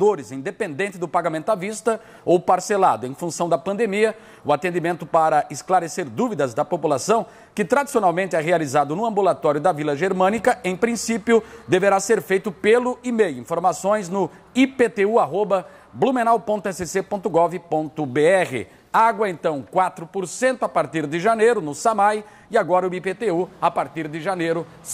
independente do pagamento à vista ou parcelado. Em função da pandemia, o atendimento para esclarecer dúvidas da população, que tradicionalmente é realizado no ambulatório da Vila Germânica, em princípio, deverá ser feito pelo e-mail. Informações no iptu@blumenau.sc.gov.br. Água, então, 4% a partir de janeiro no SAMAI e agora o IPTU a partir de janeiro,